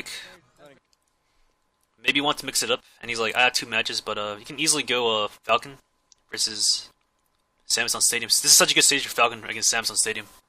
maybe you want to mix it up, and he's like, I have two matches, but uh, you can easily go uh, Falcon versus Samus on Stadium. This is such a good stage for Falcon against Samus on Stadium.